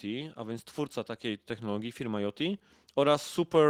a więc twórca takiej technologii, firma Yoti, oraz Super